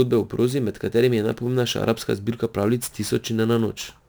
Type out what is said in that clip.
zgodbe v prozi, med katerimi je najpomembnejša arabska zbirka pravljic Tisoč in ena noč.